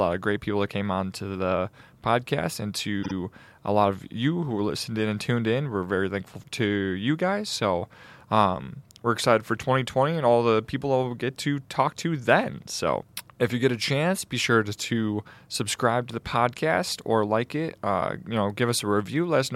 lot of great people that came on to the podcast, and to a lot of you who listened in and tuned in. We're very thankful to you guys. So um, we're excited for 2020 and all the people I'll get to talk to then. So if you get a chance, be sure to, to subscribe to the podcast or like it. Uh, you know, give us a review. Let us